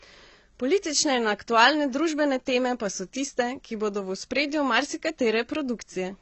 Politične in aktualne družbene teme pa so tiste, ki bodo v ospredju marsikatere produkcije.